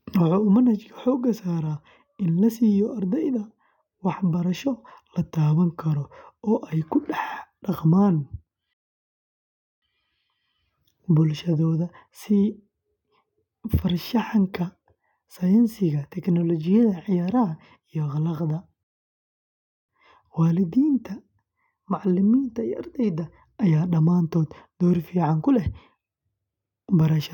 Waxa uu manhajkani xoogga saaraa in la siiyo ardayda waxbarasho la taaban karo oo ay ku dhex dhaqmaan bulshadooda sida farshaxanka, sayniska, teknolojiyada, ciyaaraha, iyo akhlaaqda. Waalidiinta, macallimiinta, iyo ardayda ayaa dhammaantood door firfircoon ku leh barashada.